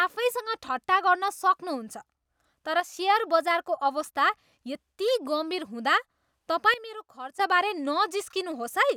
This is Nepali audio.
आफैसँग ठट्टा गर्न सक्नुहुन्छ तर सेयर बजारको अवस्था यति गम्भीर हुँदा तपाईँ मेरो खर्चबारे नजिस्किनुहोस् है।